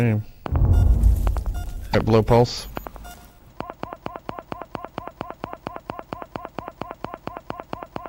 aim. Right below pulse.